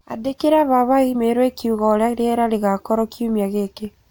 Andĩkĩra baba i-mīrū ĩkĩuga ũrĩa rĩera rĩkoretwo kiumia gĩkĩ